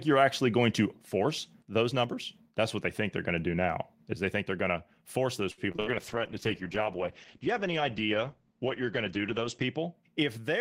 you're actually going to force those numbers? That's what they think they're going to do now. Is they think they're going to force those people. They're going to threaten to take your job away. Do you have any idea what you're going to do to those people? If they're